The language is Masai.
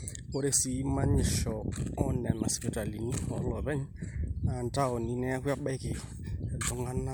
ore sii manyisho oonena sipitalini ooloopeny naa intaoni neeku ebaiki iltung'anak